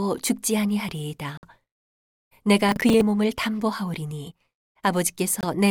죽지 아니하리이다. 내가 그의 몸을 담보하오리니 아버지께서 내